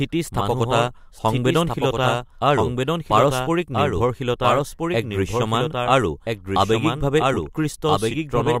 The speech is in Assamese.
"মানুহৰ স্থিতিস্থাপকতা, সংবেদনশীলতা আৰু পাৰস্পৰিক নিৰ্ভৰশীলতাৰ এক দৃশ্যমান আৰু আৱেগিকভাৱে